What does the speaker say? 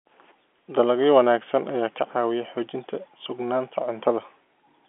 Dalagyo wanaagsan ayaa ka caawiya xoojinta sugnaanta cuntada.